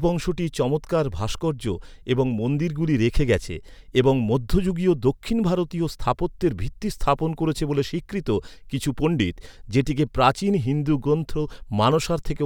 রাজবংশটি চমৎকার ভাস্কর্য এবং মন্দিরগুলি রেখে গেছে, এবং মধ্যযুগীয় দক্ষিণ ভারতীয় স্থাপত্যের ভিত্তি স্থাপন করেছে বলে স্বীকৃত, কিছু পণ্ডিত যেটিকে প্রাচীন হিন্দু গ্রন্থ মানসার থেকে